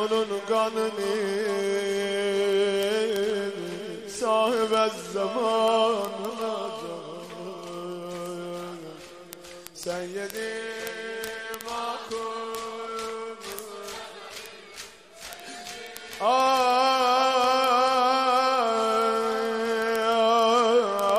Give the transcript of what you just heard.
و زمان،